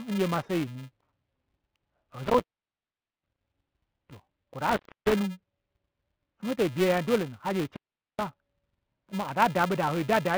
ngye masai nu. Oza to kwo ta lonu, n ho to n byi yayain, do le nu hagye, ho kuma a tada ɓoda n hoi n dadayin.